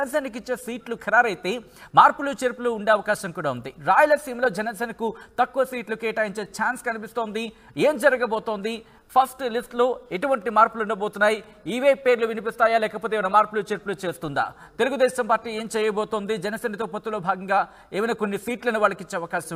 జనసేనకి ఇచ్చే సీట్లు ఖరారైతే మార్పులు చేర్పులు ఉండే అవకాశం కూడా ఉంది రాయలసీమలో జనసేనకు తక్కువ సీట్లు కేటాయించే ఛాన్స్ కనిపిస్తోంది ఏం జరగబోతోంది ఫస్ట్ లిస్ట్లో ఎటువంటి మార్పులు ఉండబోతున్నాయి ఇవే పేర్లు వినిపిస్తాయా లేకపోతే ఏమైనా మార్పులు చేర్పులు చేస్తుందా తెలుగుదేశం పార్టీ ఏం చేయబోతోంది జనసేనతో పొత్తులో భాగంగా ఏమైనా కొన్ని సీట్లను వాళ్ళకి ఇచ్చే అవకాశం